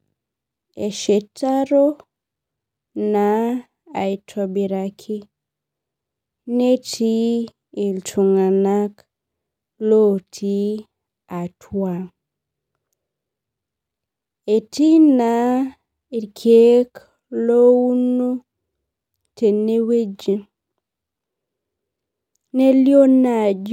eshetaro na aitobiraki netii ltunganak otii atua etii na irkiek louno tenewueji nelio naa ajo